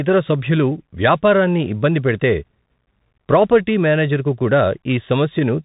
ఇతర సభ్యులు వ్యాపారాన్ని ఇబ్బంది పెడితే, ప్రాపర్టీ మేనేజర్కు కూడా ఈ సమస్యను